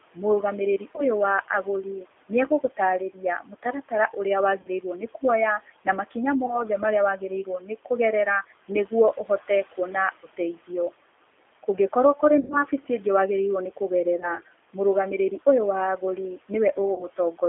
Mũrũgamĩrĩri ũyũ wa agũri nĩ egũgũtarĩria mũtaratara ũrĩa wagĩrĩirwo nĩ kuoya na makinya mothe marĩa wagĩrĩirwo nĩ kũgerera nĩguo ũhote kuona ũteithio. Kũngĩkorwo kũrĩ wabici ĩngĩ wagĩrĩirwo nĩ kũgerera, mũrũgamĩrĩri ũyũ wa agũri nĩwe ũgũgũtongoria.